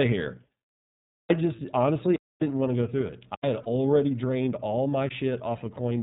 of here just honestly didn't want to go through it i had already drained all my shit off of